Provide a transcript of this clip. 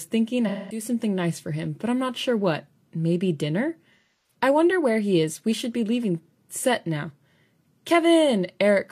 thinking something nice for him, but I'm not sure what. Maybe dinner? I wonder where he is. We should be leaving set now. Kevin! Eric